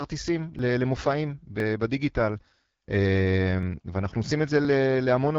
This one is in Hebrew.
כרטיסים למופעים בדיגיטל. אה, ואנחנו עושים את זה להמון